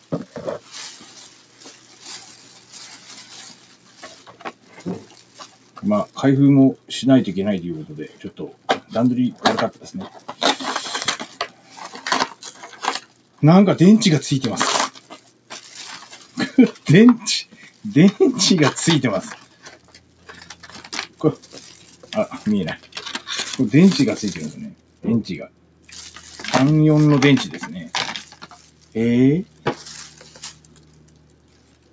まあ、開封もしないといけないということで、ちょっと段取り悪かったですね。なんか電池がついてます。電池、電池がついてます。これ、あ、見えない。これ電池がついてるんですね。電池が。34の電池ですね。えー、